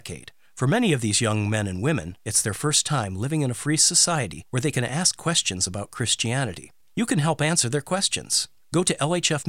decade. For many of these young men and women, it's their first time living in a free society where they can ask questions about Christianity. You can help answer their questions. Go to